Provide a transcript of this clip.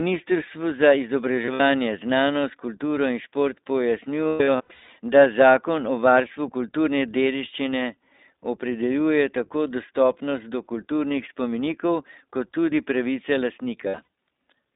ministrstvu za izobraževanje, znanost, kulturo in šport pojasnjujejo, da zakon o varstvu kulturne dediščine opredeljuje tako dostopnost do kulturnih spomenikov kot tudi pravice lastnika.